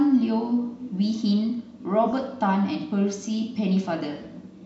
Leo Wee Hin Robert Tan and Percy Pennefather